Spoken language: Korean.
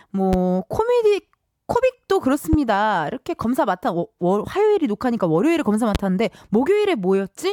뭐 코미디 코빅도 그렇습니다. 이렇게 검사 맡아 월, 워, 화요일이 녹화니까 월요일에 검사 맡았는데 목요일에 뭐였지?